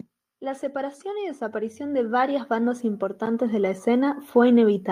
La separación y desaparición de varias bandas importantes de la escena fue inevitable.